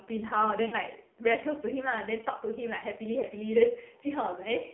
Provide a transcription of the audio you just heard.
bin hao then like very close to him lah then talk to him like happily happily then jun hao was like eh